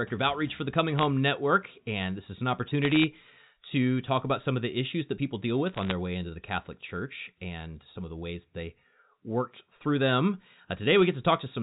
Director of Outreach for the Coming Home Network, and this is an opportunity to talk about some of the issues that people deal with on their way into the Catholic Church and some of the ways they worked through them. Uh, today, we get to talk to some